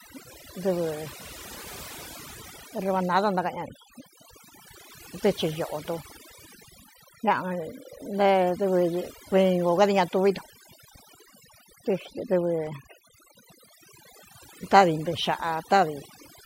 dɨvɨ rovanada nákaꞌa ñá vi tɨ́ chɨ ñoꞌotu ñaꞌa ntaédɨvɨ kuiin kō kadiɨ ña tuví tu ɨdɨvɨtádi ntɨꞌɨ xāꞌa ádi